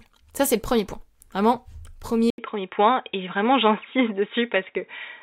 Ça c'est le premier point. Vraiment, premier, premier point, et vraiment j'insiste dessus parce que